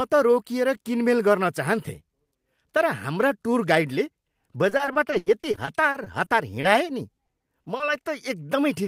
त रोकिएर किनमेल गर्न चाहन्थेँ तर हाम्रा टुर गाइडले बजारबाट यति हतार हतार हिँडाए नि मलाई त एकदमै ठिक